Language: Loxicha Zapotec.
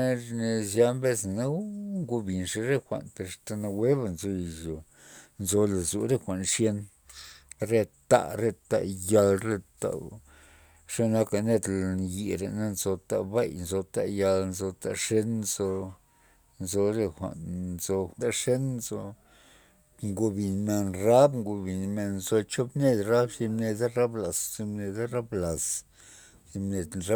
zya mbesna uuu ngobinxa re jwa'n per asta nawueba nzo izyo nzolo lozon re jwa'n nxyen, re ta' re ta'yal re ta' xanak ned yire nzo ta' bay nzo ta' yal nzo ta' xen nzo ro, nzo re jwa'n nzo ta xen nzo nguibin men rab ngobin men chop ned rab nzo thib neda rab laz thin neda rab